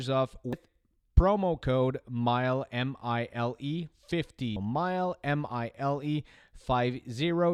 off with promo code mile m i l e 50 mile m i l e 50